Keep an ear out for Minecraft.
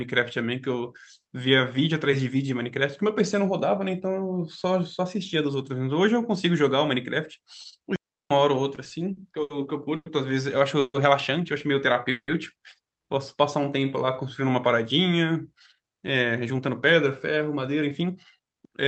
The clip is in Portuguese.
Minecraft também, que eu via vídeo atrás de vídeo de Minecraft, que meu PC não rodava, né? Então eu só, só assistia dos outros. Hoje eu consigo jogar o Minecraft. Eu uma hora ou outra, assim, que eu, que eu curto. Às vezes eu acho relaxante, eu acho meio terapêutico. Posso passar um tempo lá construindo uma paradinha, é, juntando pedra, ferro, madeira, enfim.